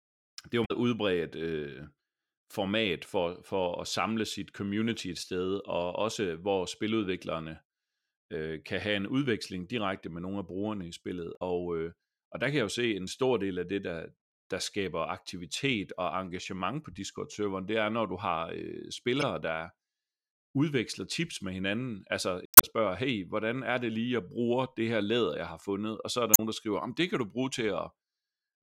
det er jo udbredt øh, format for, for at samle sit community et sted, og også hvor spiludviklerne øh, kan have en udveksling direkte med nogle af brugerne i spillet. Og, øh, og der kan jeg jo se en stor del af det, der, der skaber aktivitet og engagement på Discord-serveren, det er, når du har øh, spillere, der udveksler tips med hinanden. Altså spørger, hey, hvordan er det lige, at bruge det her læder, jeg har fundet? Og så er der nogen, der skriver, om det kan du bruge til at